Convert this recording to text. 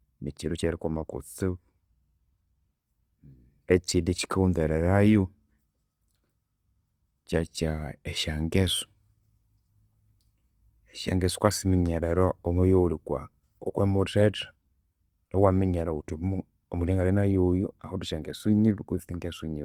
nikyindu ekyerikwama kutsibu. Ekyindi ekyikaghunzererayo kyekya esyangesu. Esyangesu ghukasiminyerera wamabya ighuli okwimuthetha. Iwaminyerera ghuthi omundu eyangali nayu oyu awithe esyangesu nyibi kwitsi esyangesu